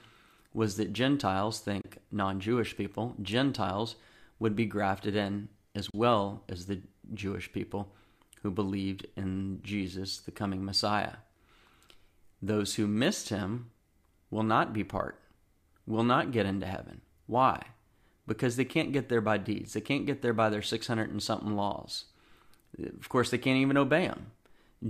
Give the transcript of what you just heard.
was that Gentiles, think non Jewish people, Gentiles would be grafted in as well as the Jewish people who believed in Jesus, the coming Messiah. Those who missed him will not be part, will not get into heaven. Why? Because they can't get there by deeds. They can't get there by their 600 and something laws. Of course, they can't even obey them.